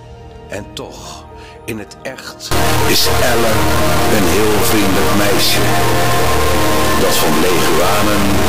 En toch, in het echt is Elle een heel vriendelijk meisje dat van leguanen,